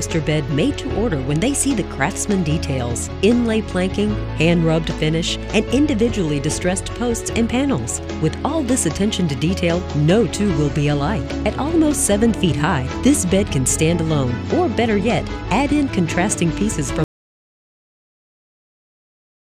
poster bed made to order when they see the craftsman details inlay planking, hand rubbed finish, and individually distressed posts and panels. With all this attention to detail, no two will be alike. At almost seven feet high, this bed can stand alone, or better yet, add in contrasting pieces from